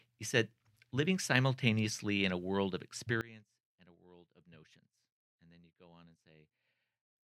He said, Living simultaneously in a world of experience and a world of notions. And then you go on and say,